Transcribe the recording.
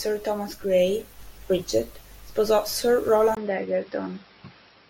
sir Thomas Grey, Bridget, sposò Sir Roland Egerton.